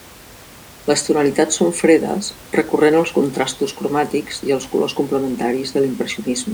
Les tonalitats són fredes, recorrent als contrastos cromàtics i els colors complementaris de l'impressionisme.